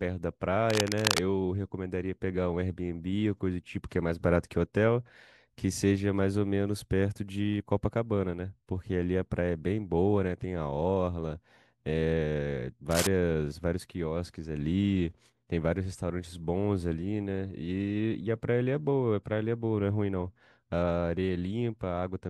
perto da praia, né? Eu recomendaria pegar um Airbnb ou coisa do tipo, que é mais barato que hotel. que seja mais ou menos perto de Copacabana, né? Porque ali a praia é bem boa, né? Tem a orla, eh, várias, vários quiosques ali, tem vários restaurantes bons ali, né? E, e a praia ali é boa, a praia ali é boa, não é ruim não. A areia é limpa, a água